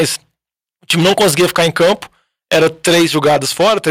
mas o time não conseguia ficar em campo era três jogadas fora, três